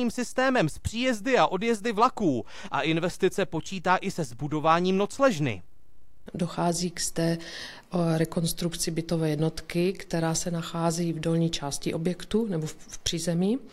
systémem z příjezdy a odjezdy vlaků a investice počítá i se zbudováním nocležny. Dochází k zde eh, rekonstrukci bytové jednotky, která se nachází v dolní části objektu nebo v přízemí